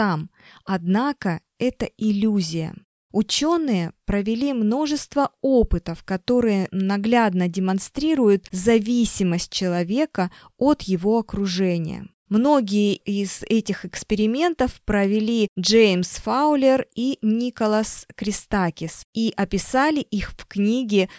сам, однако это иллюзия. Ученые провели множество опытов, которые наглядно демонстрируют зависимость человека от его окружения. Многие из этих экспериментов провели Джеймс Фаулер и Николас Кристакис и описали их в книге